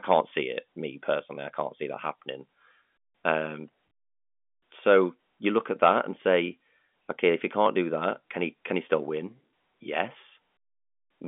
can't see it, me personally. I can't see that happening. Um, so you look at that and say, okay, if he can't do that, can he? Can he still win? Yes.